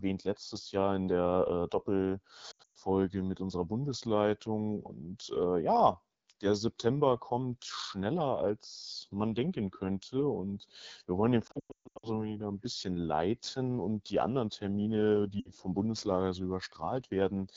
erwähnt letztes Jahr in der äh, Doppelfolge mit unserer Bundesleitung. Und äh, ja, der September kommt schneller, als man denken könnte. Und wir wollen den Fokus mal auch so wieder ein bisschen leiten und die anderen Termine, die vom Bundeslager so überstrahlt werden,